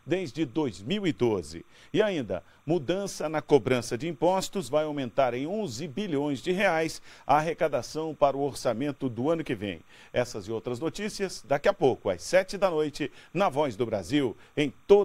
desde 2012. E ainda, mudança na cobrança de impostos vai aumentar em 11 bilhões de reais a arrecadação para o orçamento do ano que vem. Essas e outras notícias daqui a pouco, às 7 da noite, na Voz do Brasil, em todas